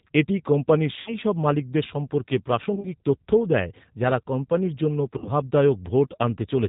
এটি কোম্পানির সেইসব মালিকদের সম্পর্কে প্রাসঙ্গিক তথ্যও দেয়, যাঁরা কোম্পানির জন্য প্রভাবদায়ক ভোট আনতে